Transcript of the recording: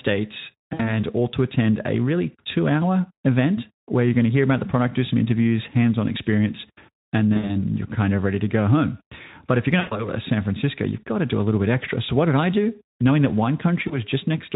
States and all to attend a really two hour event where you're going to hear about the product, do some interviews, hands on experience, and then you're kind of ready to go home. But if you're going way to San Francisco, you've got to do a little bit extra. So, what did I do? Knowing that wine country was just next